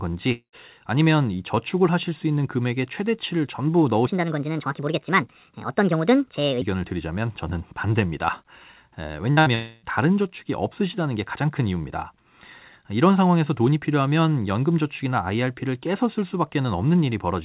건지 아니면 이 저축을 하실 수 있는 금액의 최대치를 전부 넣으신다는 건지는 정확히 모르겠지만 어떤 경우든 제 의견을 드리자면 저는 반대입니다. 왜냐하면 다른 저축이 없으시다는 게 가장 큰 이유입니다. 이런 상황에서 돈이 필요하면 연금저축이나 IRP를 깨서 쓸 수밖에는 없는 일이